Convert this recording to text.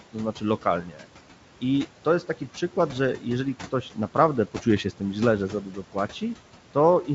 to znaczy lokalnie. I to jest taki przykład, że jeżeli ktoś naprawdę poczuje się z tym źle, że za dużo płaci, to